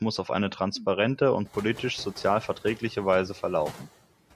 muss auf eine transparente und politisch sozial verträgliche Weise verlaufen.